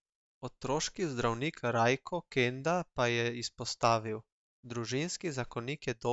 Otroški zdravnik Rajko Kenda pa je izpostavil: "Družinski zakonik je